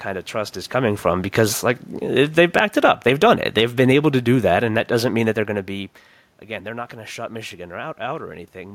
kind of trust is coming from because like eh, they've backed it up. They've done it. They've been able to do that and that doesn't mean that they're going to be again, they're not going to shut Michigan out out or anything,